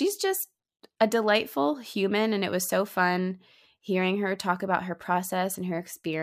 she's just a delightful human and it was so fun hearing her talk about her process and her